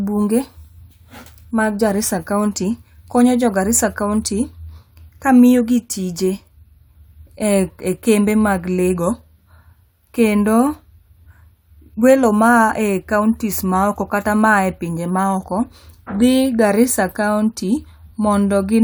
bunge mag Garissa county konyo jo Garissa county kamiyogi tije e ekembe mag lee go. Kendo welo ma a e counties ma oko kata ma ae epinje ma oko dhi Garissa county mondo gi